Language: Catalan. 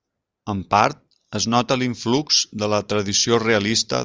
En part es nota l’influx de la tradició realista